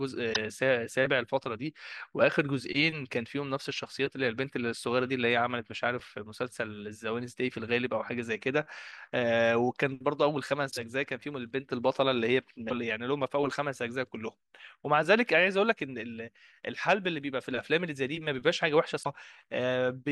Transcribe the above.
جزء آه، سا- سابع الفتره دي واخر جزئين كان فيهم نفس الشخصيات اللي هي البنت الصغيره دي اللي هي عملت مش عارف مسلسل الزوانس داي في الغالب او حاجه زي كده آه وكان برضه اول خمس اجزاء كان فيهم البنت البطله اللي هي بت- يعني اللي هم في اول خمس اجزاء كلهم ومع ذلك عايز اقول لك ان ال- الحلب اللي بيبقى في الافلام اللي زي دي ما بيبقاش حاجه وحشه آه بي-